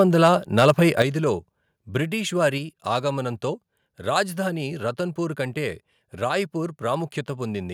వందల నలభై ఐదులో బ్రిటిష్ వారి ఆగమనంతో రాజధాని రతన్పూర్ కంటే రాయ్పూర్ ప్రాముఖ్యత పొందింది.